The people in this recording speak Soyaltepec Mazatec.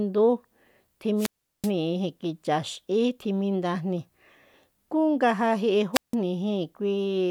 nindú tjimindani ijin kichíx'í tjimindajni kun ga ja ji'ijújni kui